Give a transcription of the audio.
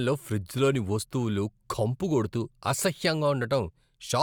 ఫ్రిజ్లోని వస్తువులు కంపుకొడుతూ, అసహ్యంగా ఉండటం